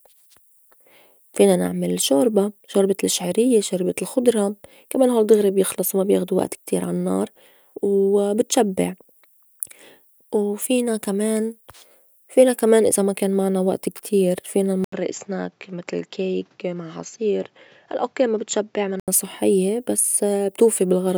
فينا نعمل شوربة- شوربة الشعيريّة، شوربة الخضرة، كمان هوّ دغري بيخلصو ما بياخدو وقت كتير عالنّار وبتشبّع، وفينا- كمان- فينا كمان إذا ما كان معنا وقت كتير فينا نمرّء سناك متل كايك مع عصير هلّأ أوكّي ما بتشبّع منّا صحيّة بس بتوفي بالغرض